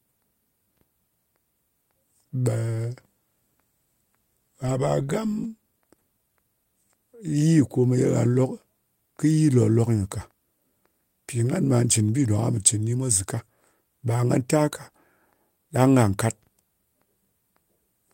Ɓe gha ɓa gam yi komeye ghà nlok, kɨ yi lòk-lok nyɨ ka. Mpì ngan ɓa cɨn bi dòk nga pò cɨn kɨni mwa zɨk. Ɓa nga ta ka, ɗang nga kat.